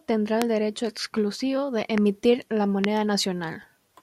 tendrá el derecho exclusivo de emitir la moneda nacional.